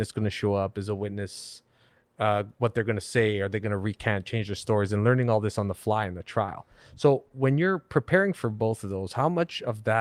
going to show up? Is a witness uh, what they're going to say? Are they going to recant, change their stories, and learning all this on the fly in the trial? So when you're preparing for both of those, how much of that